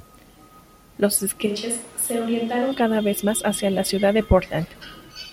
Los sketches se orientaron cada vez más hacia la ciudad de Portland.